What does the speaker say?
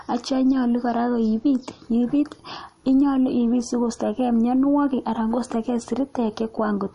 atyo nyolu kora peipit, konyolu ipiit sikoistokee mianwokik anan koistokee siritek che kokatiny